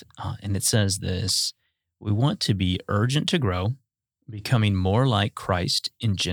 Uh, and it says this we want to be urgent to grow, becoming more like Christ in